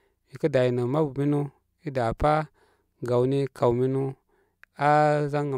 mabu minu i da pā, gawni kaw minu aa zan gə